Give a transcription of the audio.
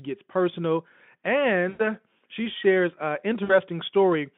gets personal and she shares an interesting story